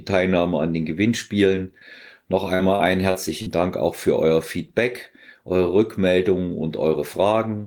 Teilnahme an den Gewinnspielen. Noch einmal einen herzlichen Dank auch für euer Feedback, eure Rückmeldungen und eure Fragen,